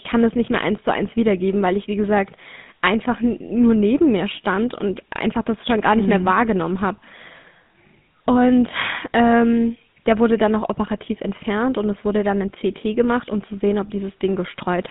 kann es nicht mehr eins zu eins wiedergeben, weil ich, wie gesagt, einfach nur neben mir stand und einfach das schon gar nicht mhm. mehr wahrgenommen habe. Und ähm, der wurde dann noch operativ entfernt und es wurde dann ein CT gemacht, um zu sehen, ob dieses Ding gestreut